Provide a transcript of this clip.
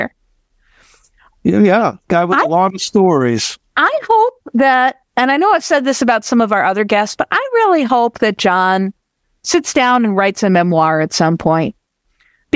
here. Yeah. Guy with I, a lot of stories. I hope that, and I know I've said this about some of our other guests, but I really hope that John sits down and writes a memoir at some point